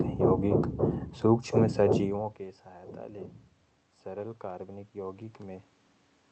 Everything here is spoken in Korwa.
यौगिक सूक्ष्म सजीव की सहायता से। सरल कार्बनिक यौगिक में